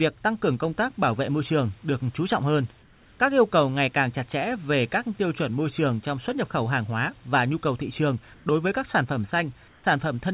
việc tăng cường công tác bảo vệ môi trường được chú trọng hơn – các yêu cầu ngày càng chặt chẽ về các tiêu chuẩn môi trường trong xuất nhập khẩu hàng hóa và nhu cầu thị trường đối với các sản phẩm xanh, sản phẩm thân